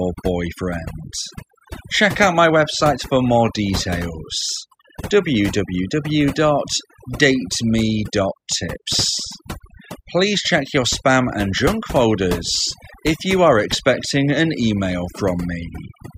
boyfriend. Check out my website for more details www.dateme.tips please check your spam and junk folders if you are expecting an email from me.